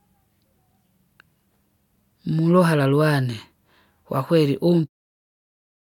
muluhala lwane, kwakweli umpira,